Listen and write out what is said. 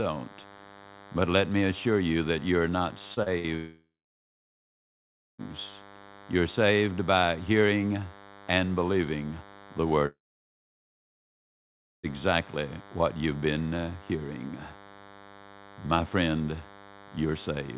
don't. But let me assure you that you're not saved feelings. You're saved by hearing and believing the Word exactly what you've been uh, hearing. My friend, you're saved.